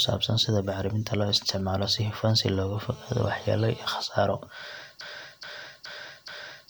saabsan sida bacriminta loo isticmaalo si hufan si looga fogaado waxyeelo iyo khasaaro. shaqeyn